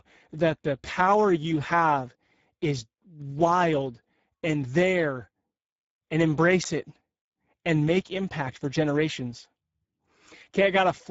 that the power you have is wild and there, and embrace it and make impact for generations. Okay, I got a